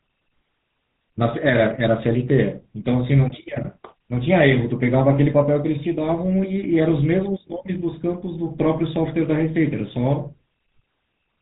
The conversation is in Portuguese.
Na C- era, era CLT. Então, assim, não tinha, não tinha erro. Tu pegava aquele papel que eles te davam e, e eram os mesmos nomes dos campos do próprio software da Receita. Era só,